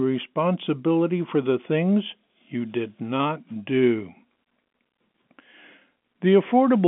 responsibility for the things you did not do. The Affordable